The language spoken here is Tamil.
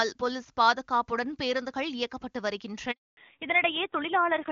போலீஸ் பாதுகாப்புடன் பேருந்துகள் இயக்கப்பட்டு வருகின்றன இதனிடையே தொழிலாளர்களின்